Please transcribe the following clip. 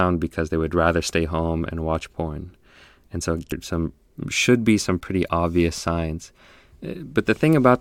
down because they would rather stay home and watch porn. And so again, are some should be some pretty obvious signs but the thing about